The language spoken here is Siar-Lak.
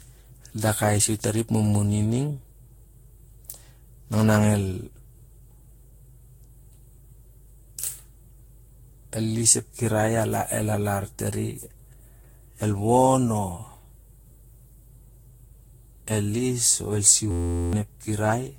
el dakai soi tari ep mamuni ning, nangnang el is ep kirai el alar fari, el won, o el is o el siok ep kirai